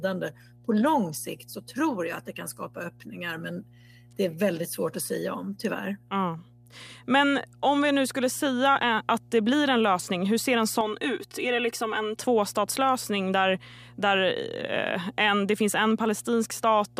lidande. På lång sikt så tror jag att det kan skapa öppningar, men det är väldigt svårt att säga om, tyvärr. Mm. Men om vi nu skulle säga eh, att det blir en lösning, hur ser en sån ut? Är det liksom en tvåstatslösning där, där eh, en, det finns en palestinsk stat